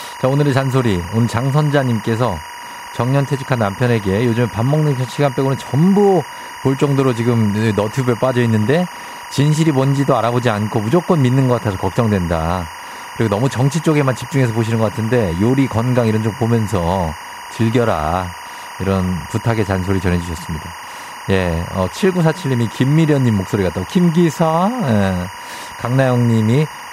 자, 오늘의 잔소리. 오늘 장선자님께서 정년퇴직한 남편에게 요즘 밥 먹는 시간 빼고는 전부 볼 정도로 지금 너튜브에 빠져 있는데 진실이 뭔지도 알아보지 않고 무조건 믿는 것 같아서 걱정된다. 그리고 너무 정치 쪽에만 집중해서 보시는 것 같은데 요리 건강 이런 쪽 보면서 즐겨라 이런 부탁의 잔소리 전해주셨습니다. 예, 어, 7947님이 김미련님 목소리 같다고 김기사, 예, 강나영님이